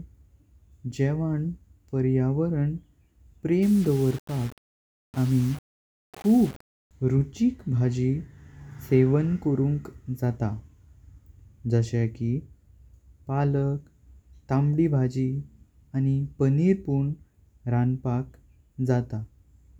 जेवण पर्यावरण प्रेम दवपाक आमी खूप रुचिक भाजी सेवन करुंक जाता। जासी की, पालक, तबडी भाजी आनी पननीर पण रणपाक जाता।